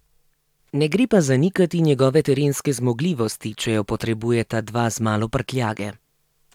Ne gre pa zanikati njegove terenske zmogljivosti, če jo potrebujeta dva z malo prtljage.